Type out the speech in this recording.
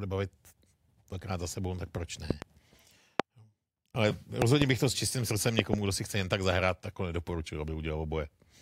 bavit dvakrát za sebou, tak proč ne? Ale rozhodně bych to s čistým srdcem někomu, kdo si chce jen tak zahrát, tak nedoporučil, aby udělal oboje.